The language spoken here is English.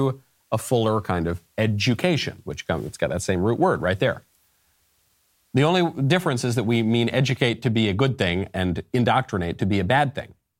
a fuller kind of education, which comes, it's got that same root word right there. The only difference is that we mean educate to be a good thing and indoctrinate to be a bad thing.